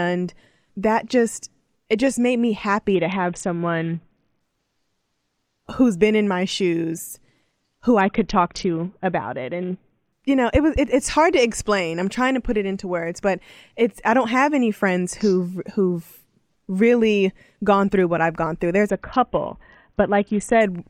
and that just it just made me happy to have someone who's been in my shoes who I could talk to about it and you know it was it, it's hard to explain I'm trying to put it into words but it's I don't have any friends who've who've really gone through what I've gone through there's a couple but like you said